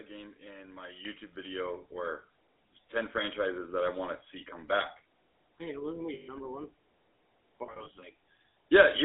game in my YouTube video where 10 franchises that I want to see come back wait, wasn't it number one? Or it was like, yeah, you